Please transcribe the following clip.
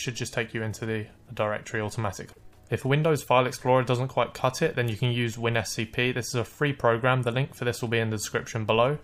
should just take you into the directory automatically. If Windows File Explorer doesn't quite cut it, then you can use WinSCP. This is a free program. The link for this will be in the description below.